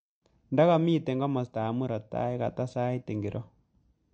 Ndakamite komostab murop tai katasait ngiro